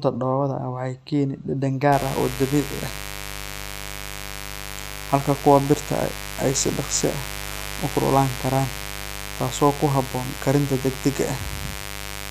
dhoobada ah waxay keenaan dhadhan gaar ah oo dabiici ah, halka kuwa birta ah ay si dhakhso ah u kululaan karaan, taasoo ku habboon karinta degdegga ah.